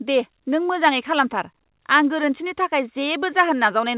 दे, नों मोजाङै खालामथार। आं गोरोन्थिनि थाखाय जेबो जाहोन नाजावनाय